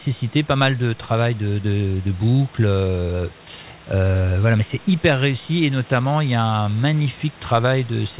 nécessiter pas mal de travail de, de, boucle. Euh, euh, voilà, mais c'est hyper réussi. Et notamment, il y a un magnifique travail de